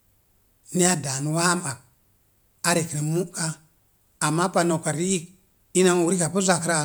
ni a daan waam ak, a rek mu ka, amma pa noka riik ina n og rikak pu zak rə